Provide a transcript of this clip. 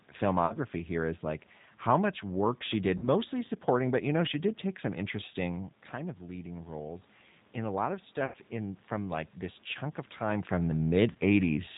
filmography here is like how much work she did, mostly supporting, but you know, she did take some interesting kind of leading roles in a lot of stuff in from like this chunk of time from the mid 80s